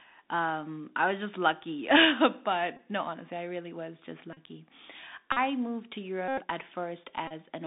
Um, I was just lucky, but no, honestly, I really was just lucky. I moved to Europe at first as an